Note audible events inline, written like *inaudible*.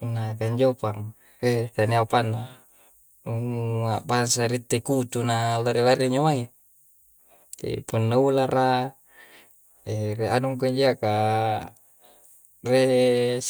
Punna kanjopang *hesitation* taneo pa'na pase ri'te kuttu na lare-lare injo mae. *hesitation* pounalara *hesitation* anu kunjiaka *hesitation* re *hesitation*